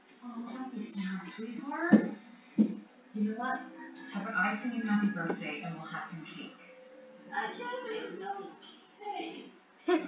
Oh, don't be sad, sweetheart. You know what? Have an icing and happy birthday, and we'll have some cake. I can't make no cake to